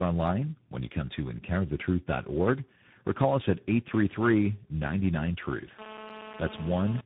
online when you come to encounterthetruth.org or call us at 833 99 Truth. That's 1